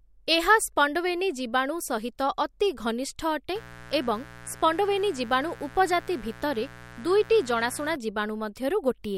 ଏହା ସ୍ପଣ୍ଡୱେନି ଜୀବାଣୁ ସହିତ ଅତି ଘନିଷ୍ଠ ଅଟେ ଏବଂ ସ୍ପଣ୍ଡୱେନି ଜୀବାଣୁ ଉପଜାତି ଭିତରେ, ଦୁଇଟି ଜଣାଶୁଣା ଜୀବାଣୁ ମଧ୍ୟରୁ ଗୋଟିଏ